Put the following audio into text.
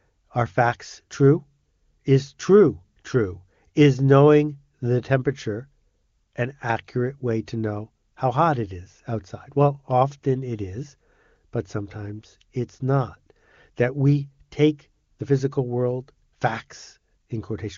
Are facts true? Is true true? Is knowing the temperature an accurate way to know how hot it is outside? Well, often it is but sometimes it's not. That we take the physical world, facts in quotation